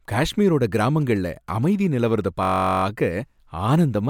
காஷ்மீரோட கிராமங்கள்ல அமைதி நிலவரத பாக்க ஆனந்தமா